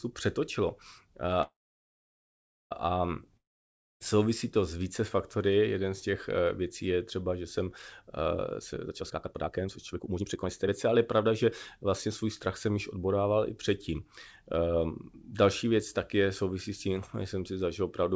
přetočilo. A, a Souvisí to s více faktory. Jeden z těch eh, věcí je třeba, že jsem eh, se začal skákat podákem, což člověku umožní překonat z té věci, ale je pravda, že vlastně svůj strach jsem již odborával i předtím. Ehm, další věc taky je souvisí s tím, že jsem si zažil opravdu